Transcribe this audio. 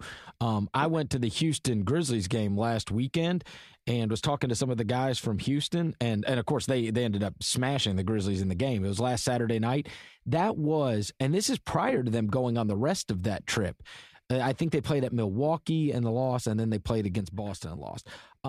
Um, I went to the Houston Grizzlies game last weekend and was talking to some of the guys from Houston. And, and of course, they, they ended up smashing the Grizzlies in the game. It was last Saturday night. That was, and this is prior to them going on the rest of that trip. Uh, I think they played at Milwaukee and the loss, and then they played against Boston and lost.